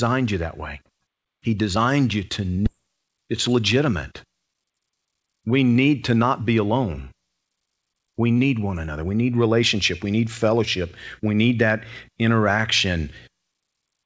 designed you that way, He designed you to need It's legitimate. We need to not be alone. We need one another. We need relationship. We need fellowship. We need that interaction.